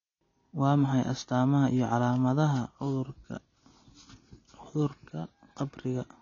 Waa maxay astamaha iyo calaamadaha cudurka qabriga?